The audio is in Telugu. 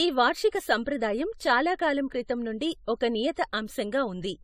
ఈ వార్షిక సంప్రదాయం చాలా కాలం క్రితం నుండి ఒక నియత అంశంగా ఉంది.